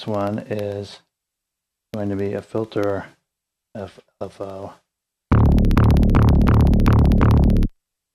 one is going to be a filter of LFO.